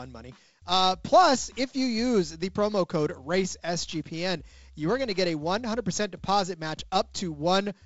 money. Uh, plus, if you use the promo code RACESGPN, you are going to get a 100% deposit match up to $100.